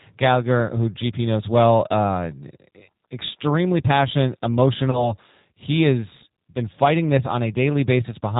Gallagher, who GP knows well, uh, extremely passionate, emotional. He has been fighting this on a daily basis behind